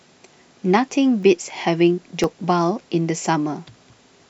nothing beats having Jokbal in the summer